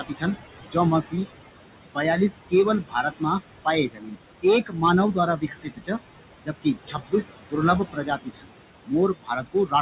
छन। जौ मा सी बयालीस केवल भारत मा पाए जांदीन। एक मानव द्वारा विकसित च जबकि छब्बीस दुर्लभ प्रजाति छन। मोर भारत कू राष्ट्रीय